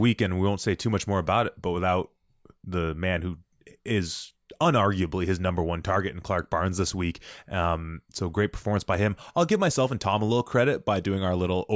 weekend. We won't say too much more about it, but without the man who is unarguably his number one target in Clark Barnes this week. Um, so great performance by him. I'll give myself and Tom a little credit by doing our little